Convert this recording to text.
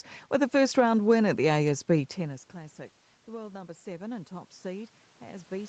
with a first round win at the ASB Tennis Classic. The world number seven and top seed has beaten